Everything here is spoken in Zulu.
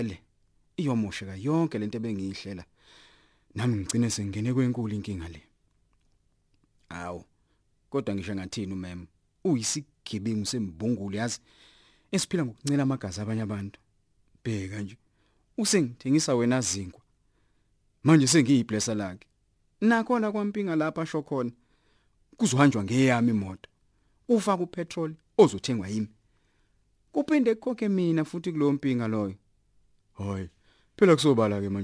iyomosheka yonke lento ebengiyihlela nami ngicine sengene kwenkulu inkinga le awu kodwa ngisho ngathini umem uyisigibengu sembungulu yazi esiphila ngokuncela amagazi abanye abantu bheka nje usengithengisa wena zinkwa manje sengiyiblesa lakhe nakhona kwampinga lapha sho khona kuzohanjwa ngeyami imoto ufaka upetrol ozothengwa yimi kuphinde kukhokhe mina futhi kulo mpinga loyo hoy phela kusobala ke manje